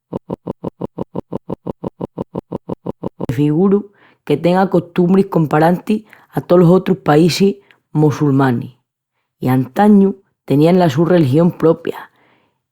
figuru que tenga costumbris comparantis a tolos otrus paísis mossulmanis. I antañu tenían la su religión propia,